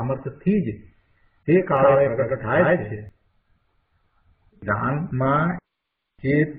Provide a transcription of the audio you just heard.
સામર્થ્યથી જ તે કાળે પ્રગટ થાય છે જ્ઞાનમાં જે